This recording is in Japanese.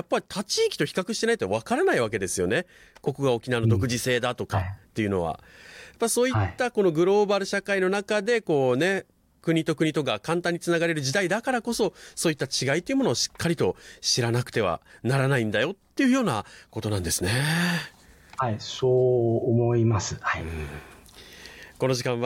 っぱり他地域と比較してないとわからないわけですよね。ここが沖縄の独自性だとかっていうのは。やっぱそういったこのグローバル社会の中で、こうね、国と国とが簡単につながれる時代だからこそそういった違いというものをしっかりと知らなくてはならないんだよっていうようなことなんですね。はい、そう思います。はい。この時間